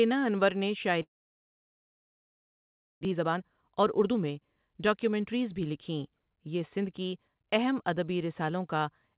ہیںا انور نے شاعری زبان اور اردو میں ڈاکیومینٹریز بھی لکھیں یہ سندھ کی اہم ادبی رسالوں کا